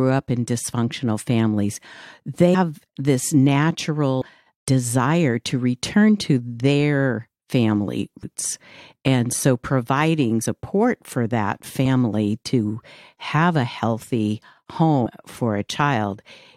up in dysfunctional families they have this natural desire to return to their family roots. And so providing support for that family to have a healthy home for a child